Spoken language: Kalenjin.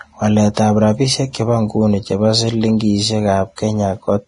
Waletab rabisyek che po nguni chebo sihmsilingisiekap kenya ko